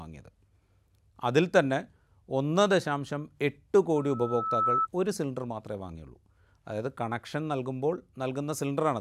വാങ്ങിയത് അതിൽ തന്നെ ഒന്ന് ദശാംശം എട്ട് കോടി ഉപഭോക്താക്കൾ ഒരു സിലിണ്ടർ മാത്രമേ വാങ്ങിയുള്ളൂ അതായത് കണക്ഷൻ നൽകുമ്പോൾ നൽകുന്ന സിലിണ്ടറാണത്